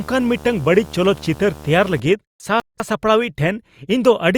ᱱᱚᱝᱠᱟᱱ ᱢᱤᱫᱴᱟᱝ ᱵᱟᱹᱲᱤᱡ ᱪᱚᱞᱚᱛ ᱪᱤᱛᱟᱹᱨ ᱛᱮᱭᱟᱨ ᱞᱟᱹᱜᱤᱫ ᱥᱟᱥᱟᱯᱲᱟᱣᱤᱡ ᱴᱷᱮᱱ ᱤᱧ ᱫᱚ